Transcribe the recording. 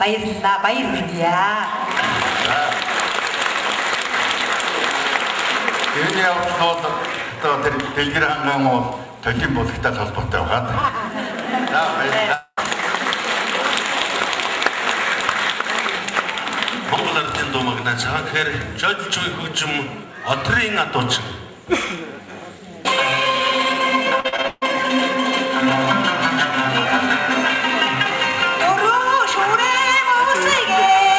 баярлалаа, баяр хүргэе. Юуны явцлууд одоо тэр дэлгэр хангаан бол толин бүлэгтэй холбоотой байгаа. За баярлалаа. Монгол ардын думагна цахаар жолчгүй хөгжим отрын адууч. Дөрөв шүрээ мөсөйгээ